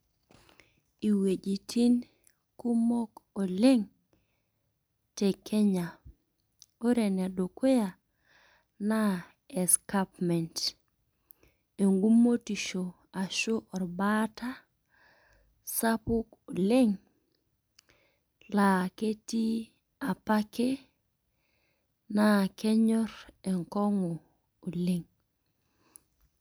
iwuejitin kumok oleng' te Kenya, ore ene dukuya naa escarpment. Engumotisho ashu olbaata sapuk oleng' laa ketii opake naa kenyor enkong'u oleng'.